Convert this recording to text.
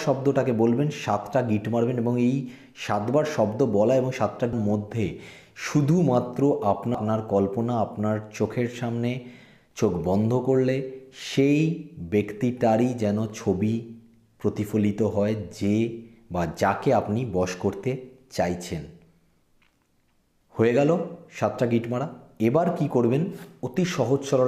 শব্দটাকে বলবেন সাতটা গিট মারবেন এবং এই সাতবার শব্দ বলা এবং সাতটা মধ্যে শুধুমাত্র আপনার আপনার কল্পনা আপনার চোখের সামনে চোখ বন্ধ করলে সেই ব্যক্তিটারই যেন ছবি প্রতিফলিত হয় যে বা যাকে আপনি বশ করতে চাইছেন হয়ে গেল সাতটা গিট মারা এবার কি করবেন অতি সহজ সরল